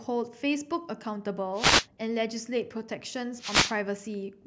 hold Facebook accountable and legislate protections on privacy